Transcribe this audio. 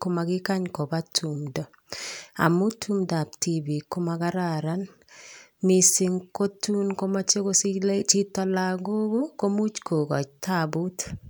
komakikany koba tumdo amun tumdab tibik ko magararan. Mising ko tun komache kosiche chito lagok ii, komuch kogochi tabut.